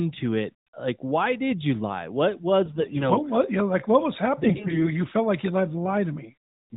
into it like why did you lie what was the you know what, what you know, like what was happening the, for you you felt like you had to lie to me